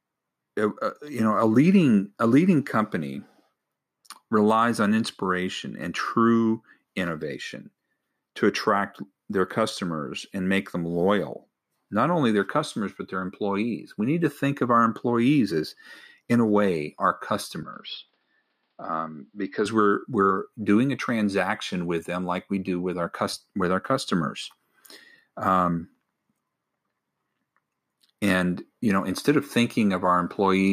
uh, uh you know a leading a leading company relies on inspiration and true innovation to attract their customers and make them loyal not only their customers, but their employees. We need to think of our employees as, in a way, our customers. Um, because we're we're doing a transaction with them like we do with our with our customers. Um, and you know, instead of thinking of our employees